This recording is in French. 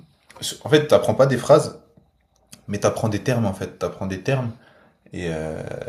en fait, t'apprends pas des phrases, mais t'apprends des termes, en fait. T'apprends des termes et euh,